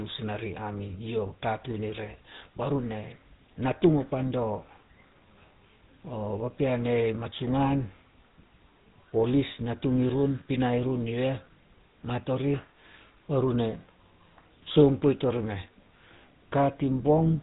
Ami, yo katuun ire. Bai run natung o pan dio papean i Matsungan, Polis natung irun, pina irun yu eh, mat orih. Be run e sioung poit orimeh. Ka tin bong